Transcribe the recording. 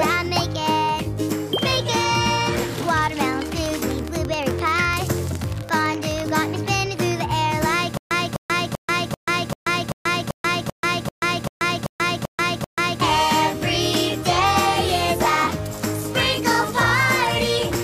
I make.